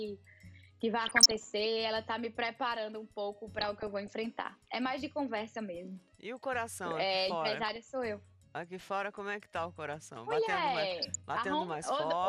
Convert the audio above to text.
que que vai acontecer, ela tá me preparando um pouco para o que eu vou enfrentar. É mais de conversa mesmo. E o coração? É, fora? empresária sou eu. Aqui fora, como é que tá o coração? Mulher, batendo mais, batendo mais